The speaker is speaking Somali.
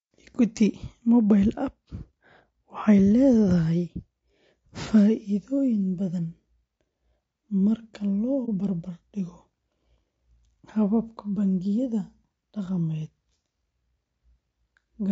Equity Mobile App waxay leedahay faa’iidooyin badan marka loo barbar dhigo hababka bangiyada dhaqameed,